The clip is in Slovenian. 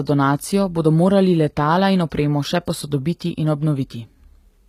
donacijo bodo morali letala in opremo še posodobiti in obnoviti.